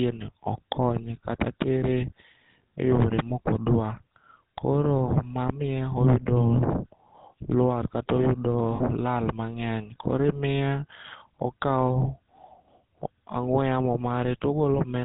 ntieno ok konye kata tere e yore mokodua koro mamiyo oyudo luar katoyudo lal mang'eny koro imiye okao ang'ue yamo mare togolo